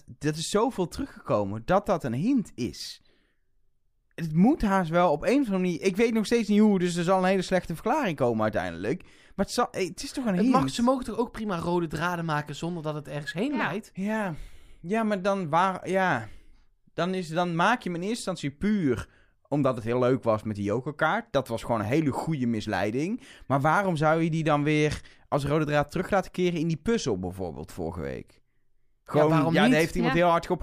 dat is zoveel teruggekomen, dat dat een hint is. Het moet haast wel op een of andere manier. Ik weet nog steeds niet hoe, dus er zal een hele slechte verklaring komen uiteindelijk. Maar het, zal, eh, het is toch een het hint. Mag, ze mogen toch ook prima rode draden maken zonder dat het ergens heen ja. leidt? Ja. ja, maar dan waar. Ja. Dan, is, dan maak je hem in eerste instantie puur omdat het heel leuk was met die jokerkaart. Dat was gewoon een hele goede misleiding. Maar waarom zou je die dan weer als rode draad terug laten keren in die puzzel bijvoorbeeld vorige week? Gewoon, ja, ja daar heeft iemand heel hard op